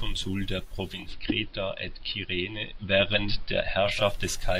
Prokonsul der Provinz Creta et Cyrene während der Herrschaft des